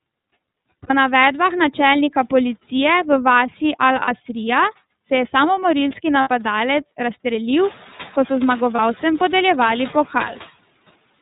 navedbah načelnika policije v vasi al Asrija se je samomorilski napadalec razstrelil, ko so zmagovalcem podeljevali pokal.